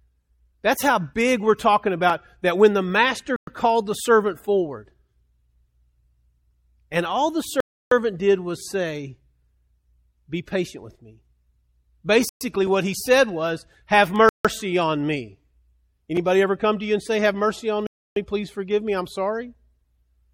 That's how big we're talking about that when the master called the servant forward, and all the servant did was say, Be patient with me. Basically, what he said was, Have mercy on me. Anybody ever come to you and say, Have mercy on me, please forgive me, I'm sorry?